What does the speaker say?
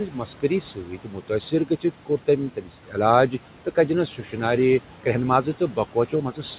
مسخٔری سۭتۍ مُتٲثِر گٔژِھتھ کوٚر تٔمۍ تٔمِس علاج، تہٕ کجنَس شُشہٕ نارِ، کرٛیٚہن مازٕ تہٕ بوکوَچو منٛزٕ سَتھ